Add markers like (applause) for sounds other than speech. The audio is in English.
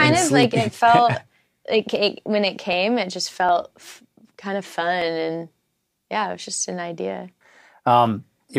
kind (laughs) of sleeping. like it felt like it, when it came it just felt f- kind of fun and yeah, it was just an idea. Um, your